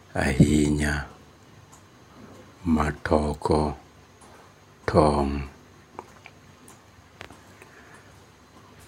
ahinya matoko tong'